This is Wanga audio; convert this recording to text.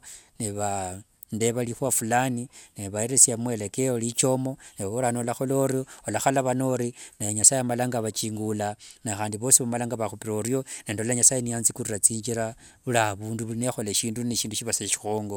nevandeva rihua fulani, nevaeresia muelekeo richomo, vavorera rino olahola ori, olahalavana ori naye nyasaye amalanga achingula ni handi vosi vamalanga vahupira oryo, endola nyasaye nanzikurira tsinjira vuri avundu, vuri nehola eshindu nishiva sa shihongo,